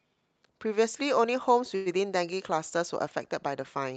previously only homes within dengue clusters were affected by the fine